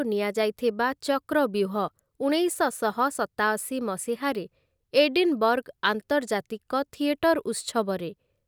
ନିଆଯାଇଥିବା ଚକ୍ରବ୍ୟୁହ ଉଣେଇଶଶହ ସତାଅଶି ମସିହାରେ 'ଏଡିନ୍‌ବର୍ଗ୍‌ ଆନ୍ତର୍ଜାତିକ ଥିଏଟର ଉତ୍ସବ'ରେ